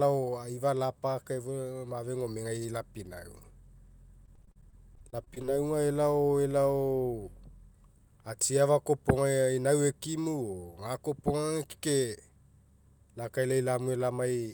lalao aifa lapaka efua aga mafe gomegai lapinauga. Lapinauga elao elao atsiafa kopoga inau ekimu o gakoa aga ke lakailai lamue lamai